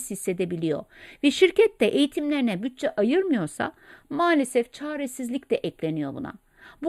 hissedebiliyor. Ve şirket de eğitimlerine bütçe ayırmıyorsa maalesef çaresizlik de ekleniyor buna.